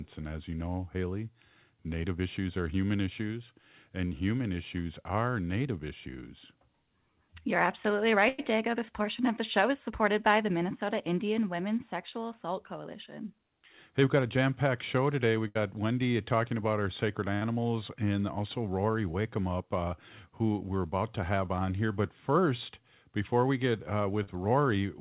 And as you know, Haley, Native issues are human issues, and human issues are Native issues. You're absolutely right, Diego. This portion of the show is supported by the Minnesota Indian Women's Sexual Assault Coalition. Hey, we've got a jam-packed show today. We got Wendy talking about our sacred animals, and also Rory Wakemup, uh, who we're about to have on here. But first, before we get uh, with Rory,